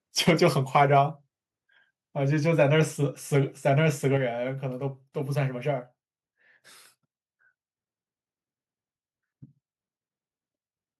就就很夸张啊，就就在那儿死死在那儿死个人，可能都都不算什么事儿。